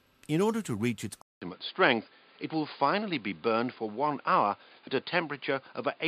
In order to reach its ultimate strength, it will finally be burned for one hour at a temperature of